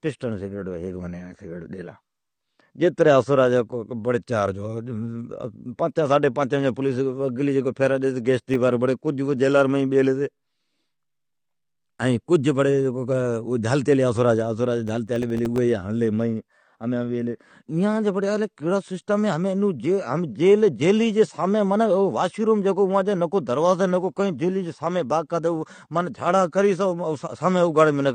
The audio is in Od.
سگریٹ ڈیلا۔ جتری اسرا جی پولیس ڈجان چاران پانچان جیڑان جھالتی آلی اوی مئین بیلی ھتی، اوی بھی بیلی ھتی۔ ایا جا الھی کیڑا سسٹم ہےواشروم ہے او جی نکو در نکو دروازی جیلی سامین واس روم ہے۔ منکھ جھاڑا کری اون اگھاڑی سامین